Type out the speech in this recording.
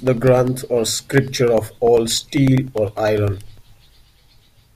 "the Granth or Scripture of all-steel or iron".